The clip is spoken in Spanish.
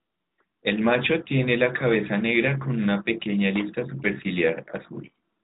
El macho tiene la cabeza negra con una pequeña lista superciliar azul.